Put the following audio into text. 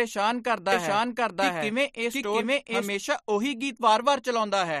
ਪਰੇਸ਼ਾਨ ਕਰਦਾ ਹੈ ਕੀ ਕਿਵੇਂ ਇਹ ਸਟੋਰ ਹਮੇਸ਼ਾ ਉਹੀ ਗੀਤ ਵਾਰ ਵਾਰ ਚੱਲਾਉਂਦਾ ਹੈ